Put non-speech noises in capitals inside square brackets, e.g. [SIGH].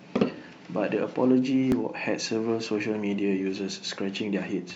[NOISE] but the apology [UNINTELLIGIBLE] had several social media users scratching their heads